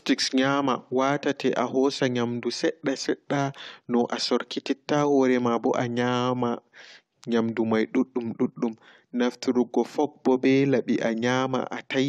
nyama watate ahosa nyamdu sedda sedda no'a sorkititta horema ɓo a nyama nyamdu mai duddum naftirgo fork bo be laɓi anyama